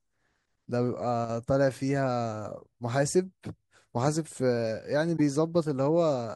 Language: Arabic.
ده بيبقى طالع فيها محاسب محاسب في يعني بيظبط اللي هو